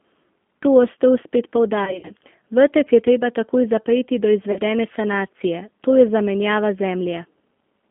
To ostro spet poudarja: 'Vrtec je treba takoj zapreti do izvedene sanacije, to je zamenjava zemlje.